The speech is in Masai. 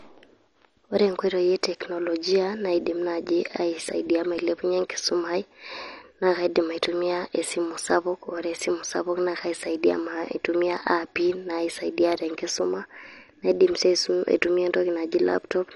Ore enkoitoi e teknolojia naidim naaji aisaidia mailepunye enkisuma aai naa kaidim aitumia esimu sapuk, ore esimu sapuk naa kaisaidia amu aitumia aapi naisaidia tenkisuma. Naidim sii aitumia entoki naji laptop,